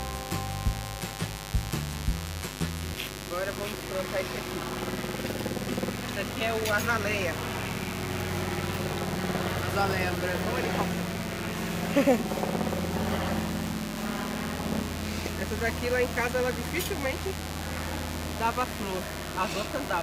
Aqui. Esse aqui é o azaleia. Azaleia branca. Essa daqui lá em casa, ela dificilmente dava flor. As outras dava